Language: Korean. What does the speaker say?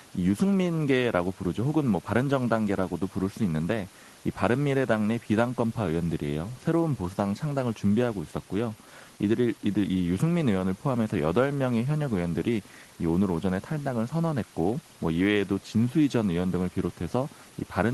이 유승민계라고 부르죠. 혹은 뭐 바른정당계라고도 부를 수 있는데 이 바른미래당 내 비당권파 의원들이에요. 새로운 보수당 창당을 준비하고 있었고요. 이들이 이들 이 유승민 의원을 포함해서 8명의 현역 의원들이 이 오늘 오전에 탈당을 선언했고 뭐 이외에도 진수희 전 의원 등을 비롯해서 이